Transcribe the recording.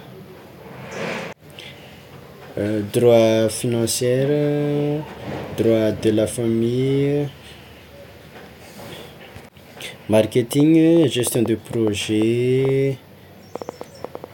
droit financiere, droit de la famille, marketing, gestion de projet.